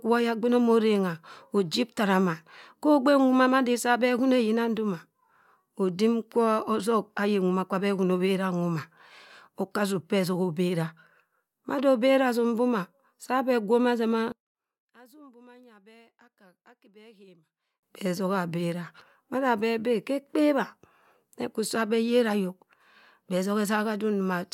kwa oyagbin osima orengha ojib tara mann kho ogbe nwo madi saa beh huna eyina ndoma, odim kwo osok ayi nwoma kwu beh ahuna obhera nwoma, okha asuk peh ozoha obora, mada obera asuk mboma, saa beh gwo ma se ma, asuk bonya aki beh ahema, beh soha abera. mada beh berr, khe ekpebah ma kwu sa be yerayo. Beh soha esaha dung ndoma